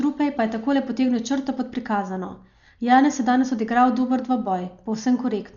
Trupej pa je takole potegnil črto pod prikazano: "Janez je danes odigral dober dvoboj, povsem korektno.